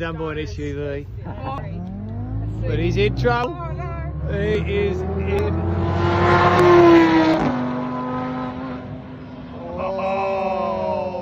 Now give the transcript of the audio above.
done by an SUV. Eh? but he's in trouble. Oh, no. He is in. Oh.